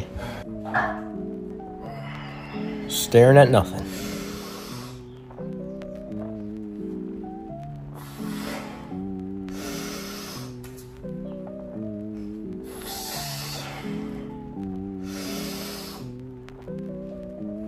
Staring at nothing.